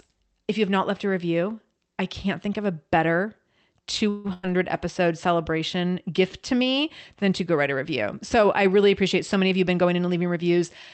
If you have not left a review, I can't think of a better 200 episode celebration gift to me than to go write a review. So I really appreciate so many of you been going in and leaving reviews.